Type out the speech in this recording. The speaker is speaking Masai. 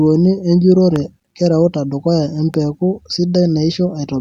nkituoni enjurore kereuta dukuya empeku sidai naisho